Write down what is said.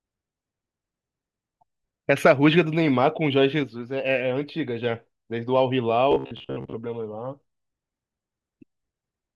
Essa rusga do Neymar com o Jorge Jesus é, é- é antiga já. Desde o Al Hilal, que eles tiveram problema lá.